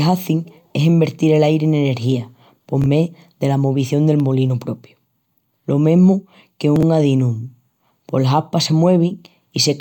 hazin es envertil el airi en energía por mé dela movición del molinu propiu. Lo mesmu que una adinamu pos las espas muevin l'adinamu i se